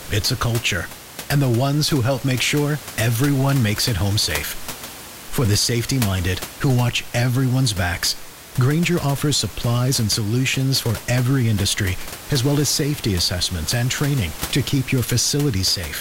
it's a culture. And the ones who help make sure everyone makes it home safe. For the safety minded who watch everyone's backs, Grainger offers supplies and solutions for every industry, as well as safety assessments and training to keep your facilities safe